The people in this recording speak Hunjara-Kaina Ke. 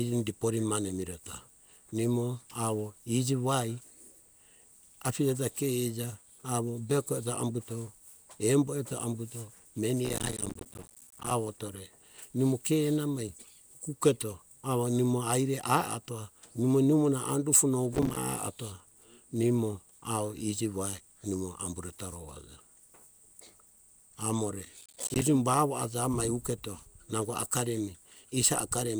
Iji dipori mane miretoa nimo awo iji wai afija ta ke hija ta ke hija awo beko eto ambuto. embo eto ambuto. meni ehai ambuto. Awo eto re nimo ke ena amai uketo awo nimo aire ah atoa, nimo nimonuha andoufo no gumai ai atoa nimo awo iji wai nimo amburetoa ro aja. Amore tujumba awo aja amai uketo nango akari emi, isa akaremi,